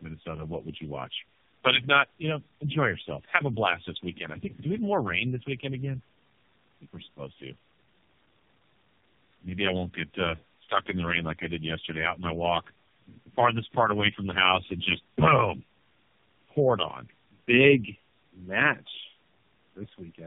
Minnesota. What would you watch? But if not, you know, enjoy yourself. Have a blast this weekend. I think do we have more rain this weekend again? I think we're supposed to. Maybe I won't get uh, stuck in the rain like I did yesterday out in my walk, farthest part away from the house, and just boom, poured on. Big match this weekend.